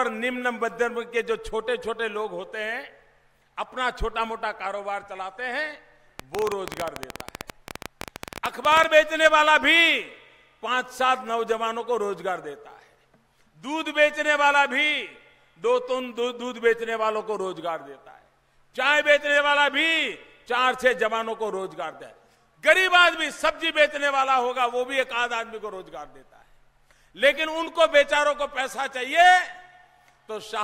और निम्न मध्यम वर्ग के जो छोटे छोटे लोग होते हैं अपना छोटा मोटा कारोबार चलाते हैं वो रोजगार देता है अखबार बेचने वाला भी पांच सात नौजवानों को रोजगार देता है दूध बेचने वाला भी दो तीन दूध बेचने वालों को रोजगार देता है चाय बेचने वाला भी चार छह जवानों को रोजगार दे गरीब आदमी सब्जी बेचने वाला होगा वो भी एक आध आदमी को रोजगार देता है लेकिन उनको बेचारों को पैसा चाहिए तो